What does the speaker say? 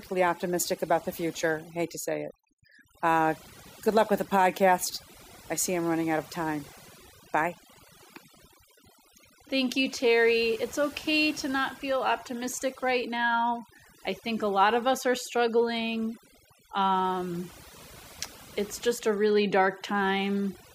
particularly optimistic about the future. I hate to say it. Uh, good luck with the podcast. I see I'm running out of time. Bye. Thank you, Terry. It's okay to not feel optimistic right now. I think a lot of us are struggling. Um, it's just a really dark time.